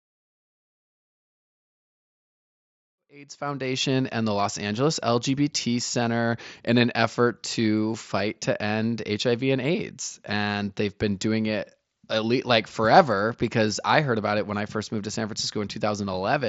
So, AIDS Life Cycle raises money for the San Francisco AIDS Foundation and the Los Angeles LGBT Center in an effort to fight to end HIV and AIDS. And they've been doing it elite like forever because I heard about it when I first moved to San Francisco in 2011